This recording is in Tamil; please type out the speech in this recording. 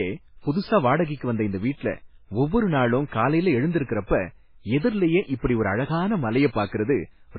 புதுசா வாடகைக்கு வந்த இந்த வீட்ல, ஒவ்வொரு நாளும் காலையில எழுந்திருக்கிறப்ப எதிர்லயே இப்படி ஒரு அழகான மலையை பாக்குறது